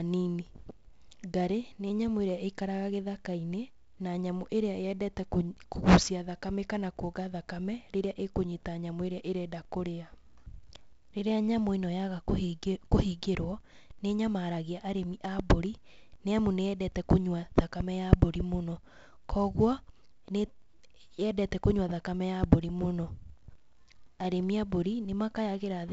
nini. Ngarĩ nĩ nyamũ ĩrĩa ĩikaraga gĩthaka-inĩ, na nyamũ ĩrĩa yendete kũgucia thakame kana kuonga thakame, rĩrĩa ĩkũnyita nyamũ ĩrĩa ĩrenda kũrĩa. Rĩrĩa nyamũ ĩno yaga kũhingĩrwo, nĩ ĩnyamaragia arĩmi a mbũri, nĩ amu nĩ yendete kũnyua thakame ya mbũri mũno, koguo, nĩ yendete kũnyua thakame ya mbũri mũno. Arĩmi a mbũri nĩ makayagĩra